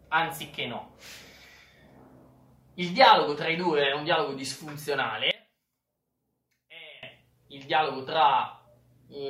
anziché no. Il dialogo tra i due è un dialogo disfunzionale, è il dialogo tra